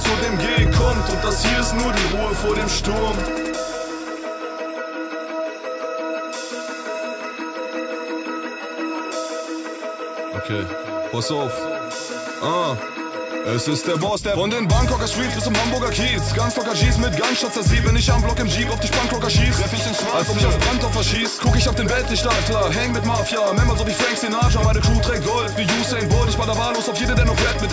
zu dem G kommt. Und das hier ist nur die Ruhe vor dem Sturm. Okay, pass auf. Ah. Es ist der Boss, der von den Bangkoker Street bis zum Hamburger Kiez. Ganz locker schießt mit Gunshots, das sieht, ich am Block im Jeep auf dich Bangkoker schießt Treff ich den Schwarz, als ob ich aufs Brandtor schießt Guck ich auf den Weltlichtakler, häng mit Mafia. Memmer so wie Frank Sinatra, meine Crew trägt Gold wie Usain Bolt. Ich war da wahllos auf jede, der noch rappt mit